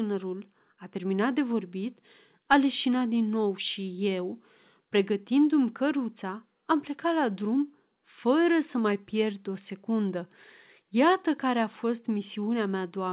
tânărul a terminat de vorbit, a leșinat din nou și eu, pregătindu-mi căruța, am plecat la drum fără să mai pierd o secundă. Iată care a fost misiunea mea,